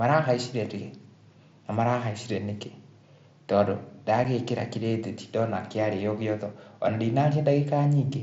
marahaicire rĩ? na marahaicire nĩkĩ? tondũ ndagĩkĩra credit ndona kĩarĩo gĩothe, ona ndinaria ndagĩka nyingĩ